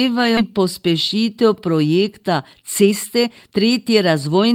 pospešitev projekta ceste tretje razvojne